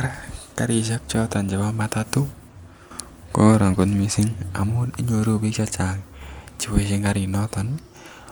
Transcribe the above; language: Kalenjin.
karisiek chebo matato ko kororon kot mising amun inyoru bik chechang Che boisien Karinato